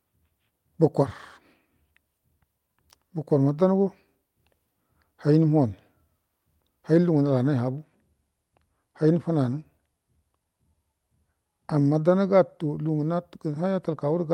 bukor bukorma dango hain muhuwa hain lugungə nəlanai habu hain fənanə amma daŋa hayatal kagu gədə